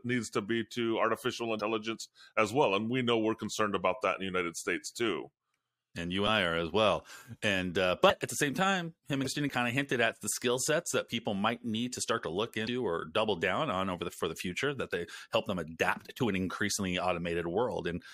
needs to be to artificial intelligence as well, and we know we're concerned about that in the United States too and you I are as well. And uh, but at the same time, him and Christina kind of hinted at the skill sets that people might need to start to look into or double down on over the for the future that they help them adapt to an increasingly automated world. And